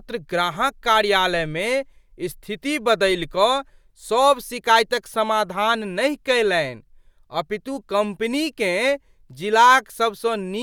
मात्र ग्राहक कार्यालय मे स्थिति बदलि क सभ शिकायतक समाधान नहि कयलनि अपितु कंपनीकेँ जिलाक सबसँ